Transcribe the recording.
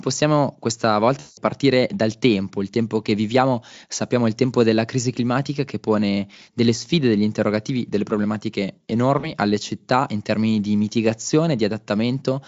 possiamo questa volta partire dal tempo, il tempo che viviamo, sappiamo il tempo della crisi climatica che pone delle sfide, degli interrogativi, delle problematiche enormi alle città in termini di mitigazione, di adattamento,